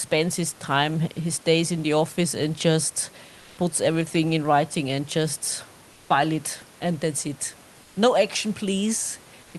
spends his time, his days in the office, and just puts everything in writing and just file it, and that's it. No action, please,